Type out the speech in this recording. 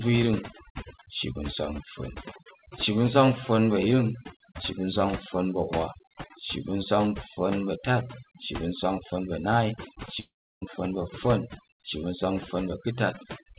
a̱kunbvuyring cci bu̱ nswak npffon, cci bu̱ nswak npffon bu̱ a̱yring, cci bu̱ nswak npffon bu̱ a̱hwa, cci bu̱ nswak npffon bu̱ a̱tat cci bu̱ nswak npffon bu̱ a̱naai, cci npffon bu̱ a̱pffon, cci bu̱ nswak npffon bu̱ a̱kutat,